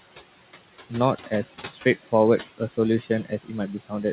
not as straightforward a solution as it might be sounded